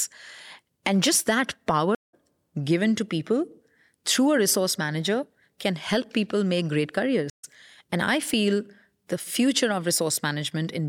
And just that power given to people through a resource manager can help people make great careers. And I feel the future of resource management in